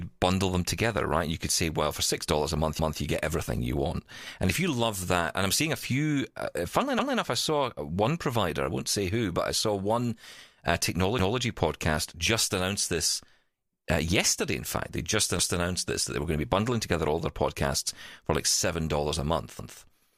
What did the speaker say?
bundle them together, right? You could say, well, for six dollars a month, you get everything you want. And if you love that, and I'm seeing a few. Uh, funnily enough, I saw one provider. I won't say who, but I saw one uh, technology podcast just announced this. Uh, yesterday, in fact, they just announced this that they were going to be bundling together all their podcasts for like seven dollars a month,